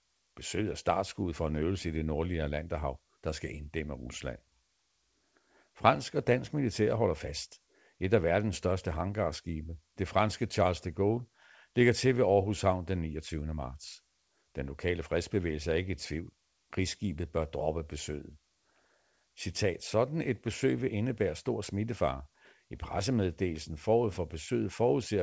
Besøget er startskuddet for en øvelse i det nordlige Atlanterhav, der skal inddæmme Rusland. Fransk og dansk militær holder fast. Et af verdens største hangarskibe, det franske Charles de Gaulle, ligger til ved Aarhus Havn den 29. marts. Den lokale fredsbevægelse er ikke i tvivl. Rigsskibet bør droppe besøget. Citat, sådan et besøg vil indebære stor smittefare. I pressemeddelelsen forud for besøget forudser